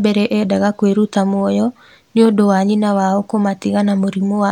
mbere endaga kwĩruta mũoyo nĩũndũ wa nyina wao kumatiga na mũrimũ wa